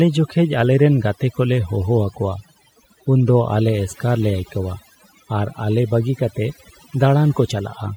ᱡᱚᱠᱷᱚᱡ ᱟᱞᱮᱨᱮᱱ ᱜᱟᱛᱮ ᱠᱚᱞᱮ ᱦᱚᱦᱚ ᱟᱠᱚᱣᱟ, ᱩᱱᱫᱚ ᱟᱞᱮ ᱮᱥᱠᱟᱨ ᱞᱮ ᱟᱹᱭᱠᱟᱹᱣᱟᱹ ᱟᱨ ᱟᱞᱮ ᱵᱟᱹᱜᱤ ᱠᱟᱛᱮ ᱫᱟᱬᱟᱱ ᱠᱚ ᱪᱟᱞᱟᱜᱼᱟ ᱾